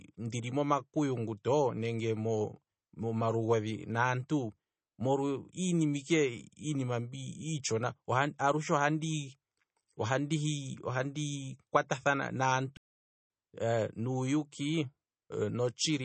ndili momakuyu nguto, nenge moma lugodhi naantu molwa iinima mbi iitshona, alushe ohandi handi ohandi kwata thana naantu nuuyuki notshili,